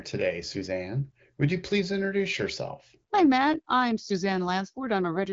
today, Suzanne. Would you please introduce yourself? Hi, Matt. I'm Suzanne Langford. I'm a